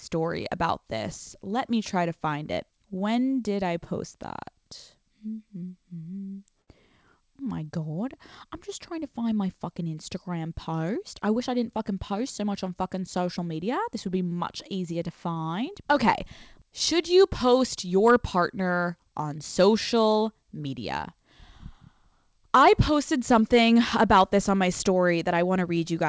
story about this. Let me try to find it. When did I post that? Mm-hmm. Oh my god. I'm just trying to find my fucking Instagram post. I wish I didn't fucking post so much on fucking social media. This would be much easier to find. Okay. Should you post your partner on social media? I posted something about this on my story that I want to read you